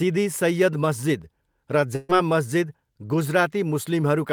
सिदी सैय्यद मस्जिद र जामा मस्जिद गुजराती मुस्लिमहरूका